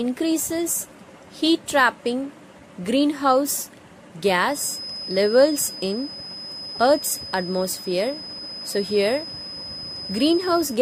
increases heat trapping greenhouse gas levels in Earth's atmosphere. So, here greenhouse